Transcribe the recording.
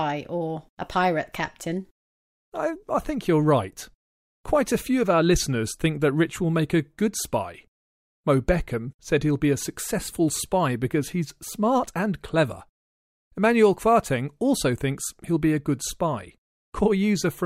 spy or a pirate captain. I, I think you're right. Quite a few of our listeners think that Rich will make a good spy. Mo Beckham said he'll be a successful spy because he's smart and clever. Emmanuel Kvarteng also thinks he'll be a good spy. Core user from